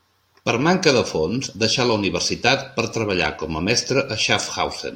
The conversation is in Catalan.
Per manca de fons deixà la universitat per treballar com a mestre a Schaffhausen.